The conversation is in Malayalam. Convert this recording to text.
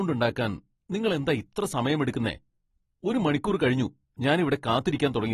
ഉണ്ടാക്കാൻ നിങ്ങൾ എന്താ ഇത്ര സമയം എടുക്കുന്നെ? ഒരു മണിക്കൂർ കഴിഞ്ഞു ഞാനിവിടെ കാത്തിരിക്കാൻ തുടങ്ങീട്ട്